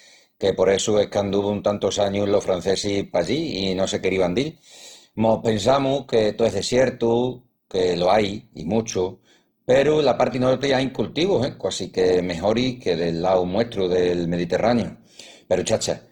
que por essu es qu'anduvun tantus añus los francesis pallí i no se querivan dil. Mos pensamus que tó es desiertu, que lo ai i muchu, peru la parti norti ain cultivus, e? Quasi que mejoris que del lau muestru del Mediterraniu. Peru, chacha,